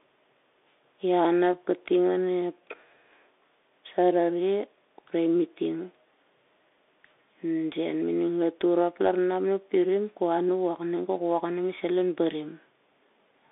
ian ap kating on ep sarare pray miting. lotu rop lar nah ap ku han uh wok ning kok wok anum sai lon barim.